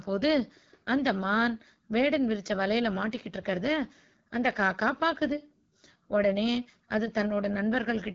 போது அந்த மான் வேடன் விரித்த வலையில் மாட்டிக்கிட்டு இருக்கிறத அந்த காக்கா பார்க்குது உடனே அது தன்னோட நண்பர்கள்கிட்ட